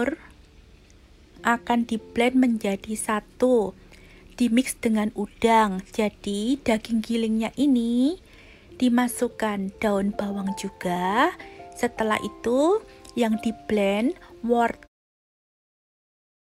akan di blend menjadi satu. Dimix dengan udang. Jadi daging gilingnya ini dimasukkan daun bawang juga. Setelah itu yang di blend wortel nih